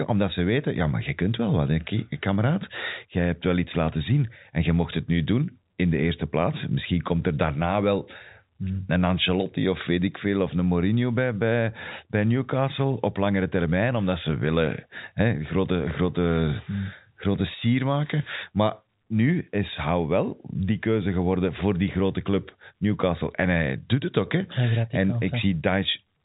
omdat ze weten, ja, maar jij kunt wel wat, hè, kameraad. Jij hebt wel iets laten zien en je mocht het nu doen in de eerste plaats. Misschien komt er daarna wel hmm. Een Ancelotti of weet ik veel, of een Mourinho bij, bij, bij Newcastle op langere termijn, omdat ze willen hè, grote, grote, hmm. grote sier maken. Maar nu is Hou wel die keuze geworden voor die grote club Newcastle. En hij doet het ook. Hè? en ik zie Dijs